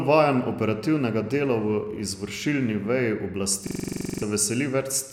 vajen operativnega dela v izvršilni veji oblasti, se veseli več